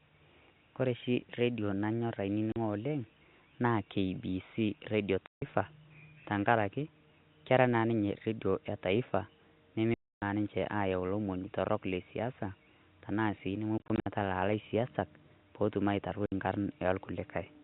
Kore sii redio nanyorr anining'o oleng naa KBC redio taifaa tang'araki keraa naa ninye redio e taifaa nemepoo naa ninche eyau loimoni torrok le siasa tana si nemupoo metalaa le siasak pee etum aitaroi nkaarin le nkulikai .